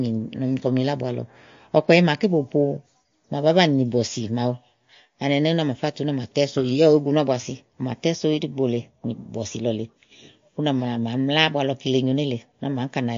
mì nɔɔmi kɔm yila ábua lɔ. ɔkùɛ̀yɛ màaké bòo po, màa bàá banìi nì bɔ̀sì màawu áni ɛnɛ́ɛ úni à màfá tùu úni à màtɛ́so yá ì wòó gunu ábua si à mà tɛ̀so íɖiɖigbo lèe bɔ̀sì lɔ lèe úni à mà mlá ábua lɔ kile nyi nélèe. úni à mà áŋka nì kayi